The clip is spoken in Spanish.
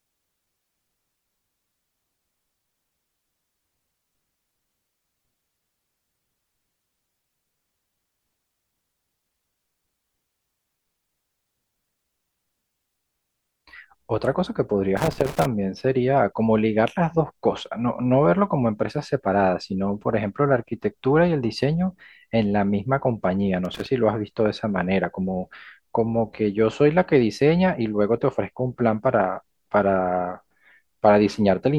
Otra cosa que podrías hacer también sería como ligar las dos cosas, no, no verlo como empresas separadas, sino, por ejemplo, la arquitectura y el diseño en la misma compañía. No sé si lo has visto de esa manera, como, como que yo soy la que diseña y luego te ofrezco un plan para, para, para diseñarte el